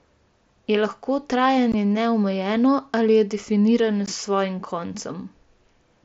Je lahko trajanje neomejeno ali je definirano s svojim koncem?